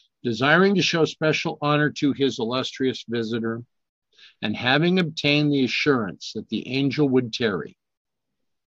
Desiring to show special honor to his illustrious visitor, and having obtained the assurance that the angel would tarry,